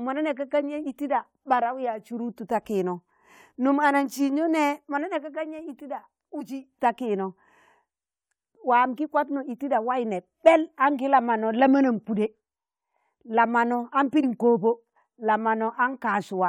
mọ na nẹga kan ya itiɗa barau yaaz surutu ta kiino num anan siijnọ nẹ mo na nẹga gan yaa itiɗa uji ta kiinọ waam ki kwatnọ itiɗa wai nẹ ɓẹl angi lamano la'manam kuɗe, la mano an pidim koobo, la'mano an kasuwa